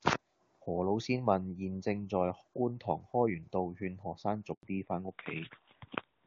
何老師問現正在觀塘開源道勸學生早啲返屋企